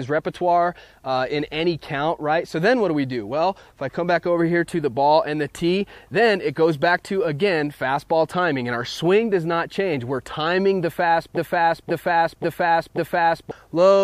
his repertoire uh, in any count, right? So then what do we do? Well, if I come back over here to the ball and the tee, then it goes back to, again, fastball timing. And our swing does not change. We're timing the fastball. load,